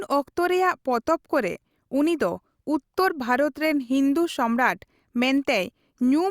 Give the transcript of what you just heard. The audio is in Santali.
ᱚᱠᱛᱚ ᱨᱮᱭᱟᱜ ᱯᱚᱛᱚᱵ ᱠᱚ ᱨᱮ, ᱩᱱᱤᱫᱚ ᱩᱛᱛᱚᱨ ᱵᱷᱟᱨᱚᱛ ᱨᱮᱱ ᱦᱤᱱᱫᱩ ᱥᱚᱢᱨᱟᱴ ᱢᱮᱱᱛᱮᱭ ᱧᱩᱢ